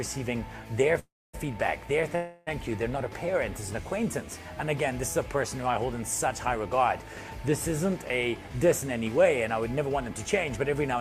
receiving their feedback, their thank you. They're not a parent, it's an acquaintance. And again, this is a person who I hold in such high regard. This isn't a this in any way, and I would never want them to change, but every now